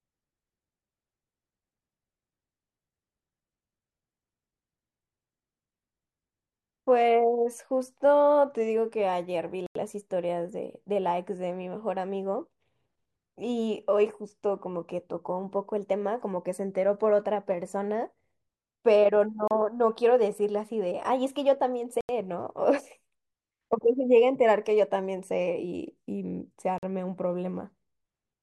pues justo te digo que ayer vi las historias de, de la ex de mi mejor amigo. Y hoy justo como que tocó un poco el tema, como que se enteró por otra persona, pero no, no quiero decirle así de, ay, es que yo también sé, ¿no? O, sea, o que se llegue a enterar que yo también sé y, y se arme un problema.